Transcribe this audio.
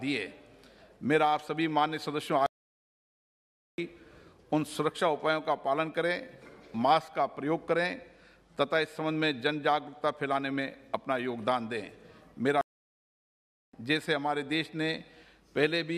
दी है मेरा आप सभी मान्य सदस्यों उन सुरक्षा उपायों का पालन करें मास्क का प्रयोग करें तथा इस संबंध में जन जागरूकता फैलाने में अपना योगदान दें मेरा जैसे हमारे देश ने पहले भी